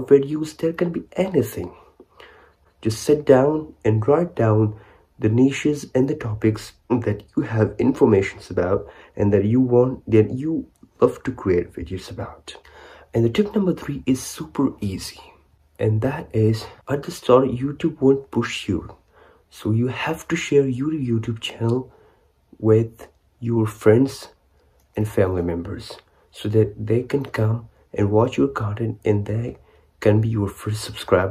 videos, there can be anything. Just sit down and write down the niches and the topics that you have informations about and that you want that you love to create videos about and the tip number three is super easy and that is at the start youtube won't push you so you have to share your youtube channel with your friends and family members so that they can come and watch your content and they can be your first subscribers